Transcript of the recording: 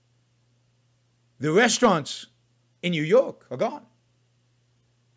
the restaurants in New York are gone.